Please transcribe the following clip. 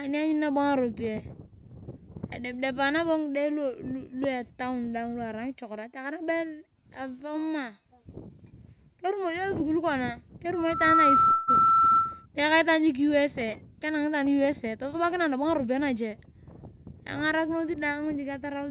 Ani ranyuni nabo ngaropiyae edepdepaa nabo ngele luetan leu arai ngichokorae atayaka nab o esisoma. kerumosi esukul kona. kerumo ityaan high school teyaka itaan jiik usa tusubikanae nabo ngaropiya nache engarakinos daang